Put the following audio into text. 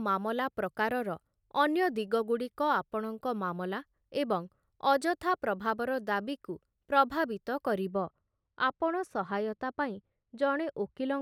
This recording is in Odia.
ମାମଲା ପ୍ରକାରର ଅନ୍ୟ ଦିଗଗୁଡ଼ିକ ଆପଣଙ୍କ ମାମଲା ଏବଂ ଅଯଥା ପ୍ରଭାବର ଦାବିକୁ ପ୍ରଭାବିତ କରିବ, ଆପଣ ସହାୟତା ପାଇଁ ଜଣେ ଓକିଲଙ୍କ